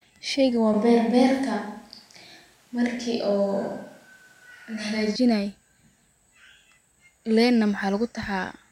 Sheygan waa beer, beerka markii oo lahagajinay len na maxa lugu taxaa